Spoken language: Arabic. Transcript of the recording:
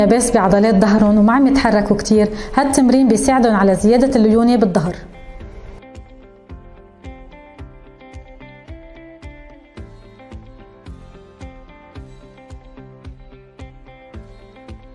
يباس بعضلات ظهرهم وما عم يتحركوا كثير هالتمرين بيساعدهم على زياده الليونه بالظهر